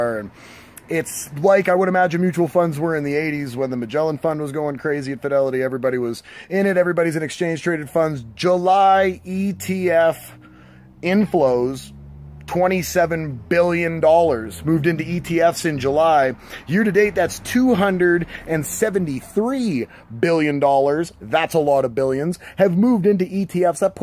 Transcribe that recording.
and it's like I would imagine mutual funds were in the 80s when the Magellan Fund was going crazy at Fidelity. Everybody was in it. Everybody's in exchange traded funds. July ETF inflows. $27 billion moved into ETFs in July. Year to date, that's $273 billion. That's a lot of billions. Have moved into ETFs. That